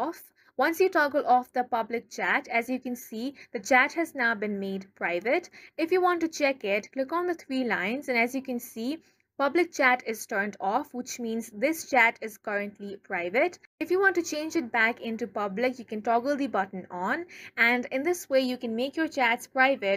off. Once you toggle off the public chat, as you can see, the chat has now been made private. If you want to check it, click on the three lines and as you can see, Public chat is turned off, which means this chat is currently private. If you want to change it back into public, you can toggle the button on and in this way you can make your chats private